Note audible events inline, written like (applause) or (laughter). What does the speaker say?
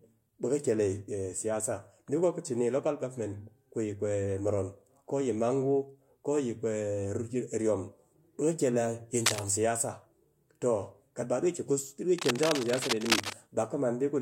munbe ka ke (hesitation) siyasa. Ka ki yi local govment ku yi (hesitation) moron, ko yi mangu, ko yi (hesitation) riyom, be ka kel a yi jakam siyasa. To kat ba ɗika ki kus ti ki kel jakam mi siyya dee ni muw ba ki man bii ku